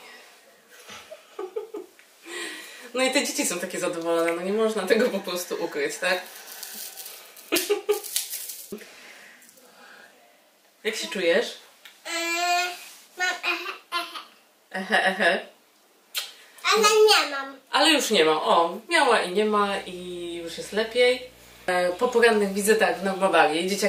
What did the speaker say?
No i te dzieci są takie zadowolone, no nie można tego po prostu ukryć, tak? Jak się czujesz? Mam ehe, ehe. Ehe, ehe. Ale nie mam. Ale już nie ma. O, miała i nie ma i już jest lepiej. E, po porannych wizytach w Normowarii dzieciaki